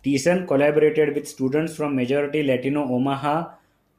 Teason collaborated with students from majority-Latino Omaha